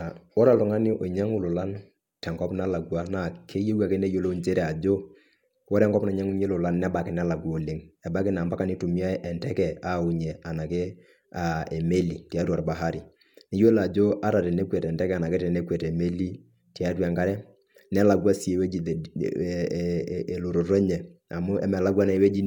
ore oltung'ani oinyang'u lolan tenkop nalakua naa keyiu ake neyiolou inchere ajo ore enkop nainyang'unye lolan nebaiki nelakua oleng, ebaiki naa mpaka neitumiyae enteke aunye anake aah emeli tiatua orbahari, iyiolo ajo ata tenekwet enteke anaki tenekwet emeli tiatua enkare nelakua sii ewueji eeh eeh ewueji elototo enye, amu emelakua naa ewueji